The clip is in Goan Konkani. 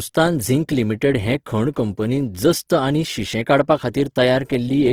हिंदुस्तान झिंक लिमिटेड हे खण कंपनीन जस्त आनी शिंशें काडपाखातीर तयार केल्ली